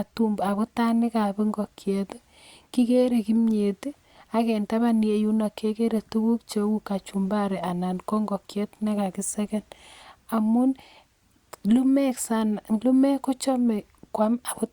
abutanik ab ingokyet kikere kimyet ii ak en tapan reyuno kekere tukuk cheu kachumbari anan ko ingokyet nekakiseken amun lumek kochome kwam